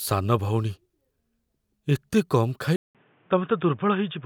ସାନ ଭଉଣୀ, ଏତେ କମ୍ ଖାଇଲେ, ତମେ ତ ଦୁର୍ବଳ ହେଇଯିବ ।